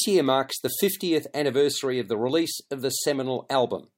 year marks the 50th anniversary of the release of the seminal album,